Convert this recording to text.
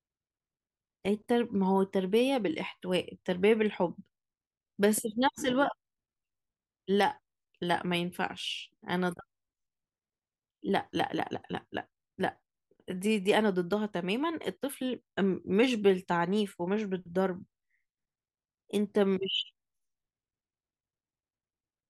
التر... ما هو التربية بالإحتواء التربية بالحب بس في نفس الوقت لا لا ما ينفعش أنا ضد- لا لا لا لا لا لا لا دي دي أنا ضدها تماما الطفل م- مش بالتعنيف ومش بالضرب أنت مش